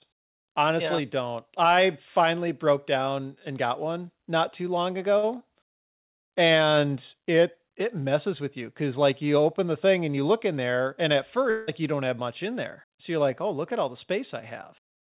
Honestly, yeah. don't. I finally broke down and got one not too long ago. And it it messes with you cuz like you open the thing and you look in there and at first like you don't have much in there. So you're like, "Oh, look at all the space I have."